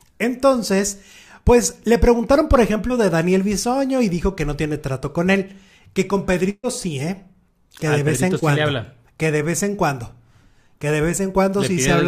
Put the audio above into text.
Entonces, pues le preguntaron, por ejemplo, de Daniel Bisoño y dijo que no tiene trato con él, que con Pedrito sí, ¿eh? Que de vez en cuando. Que de vez en cuando de vez en cuando si se habla